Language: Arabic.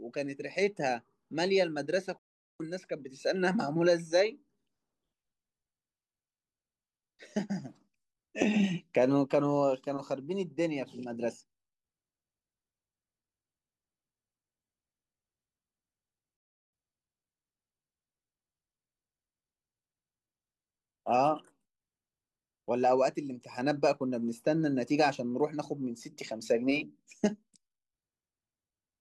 وكانت ريحتها مالية المدرسة والناس كانت بتسألنا معمولة ازاي؟ كانوا كانوا كانوا خاربين الدنيا في المدرسة اه ولا اوقات الامتحانات بقى كنا بنستنى النتيجة عشان نروح ناخد من ستي خمسة جنيه